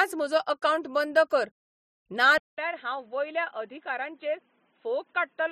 म्हजो अकावंट बंद कर, नाजाल्यार हांव वयल्या अधिकारांचेर फोग काडटलों.